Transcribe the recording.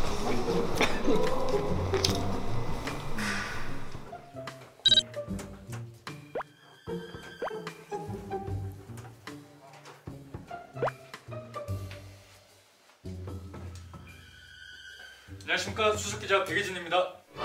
안녕하십니까 수석기자 백예진입니다.